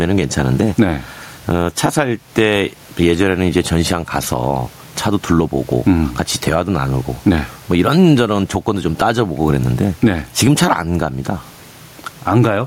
괜찮은데 네. 어, 차살 때 예전에는 이제 전시장 가서 차도 둘러보고 음. 같이 대화도 나누고 네. 뭐 이런저런 조건도 좀 따져보고 그랬는데 네. 지금 잘 안 갑니다. 안 가요?